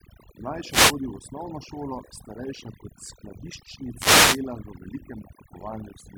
Mlajša hodi v osnovno šolo, starejša kot skladiščnica dela v velikem nakupovalnem